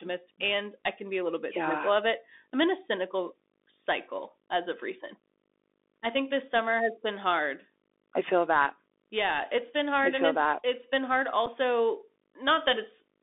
optimist, and I can be a little bit yeah. cynical of it. I'm in a cynical cycle as of recent. I think this summer has been hard. I feel that. Yeah, it's been hard. I feel that. It's been hard. Also, not that it's.